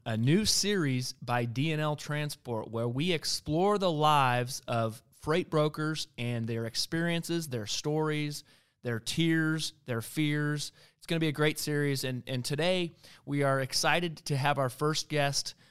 a new series by DNL Transport where we explore the lives of freight brokers and their experiences, their stories, their tears, their fears. It's going to be a great series. And, and today we are excited to have our first guest,